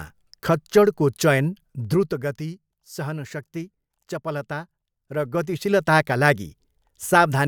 खच्चडको चयन द्रुत गति, सहनशक्ति, चपलता, र गतिशीलताका लागि